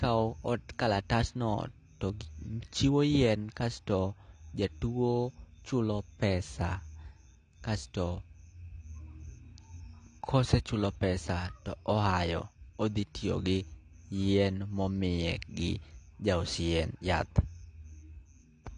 kawo ot, kalatasno to chiwo yien kasto jatuo chulo pesa. Kasto kosechulo pesa to ohayo, odhi tiyo gi yien momiye gi jaus yien, yath.